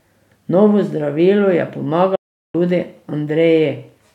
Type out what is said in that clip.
Novo zdravilo je pomagalo tudi Andreji.